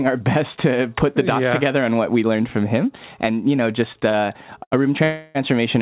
our best to put the dots yeah. together on what we learned from him. And, you know, just uh, a room transformation